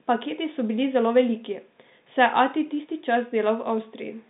Paketi so bili zelo veliki, saj je ati tisti čas delal v Avstriji.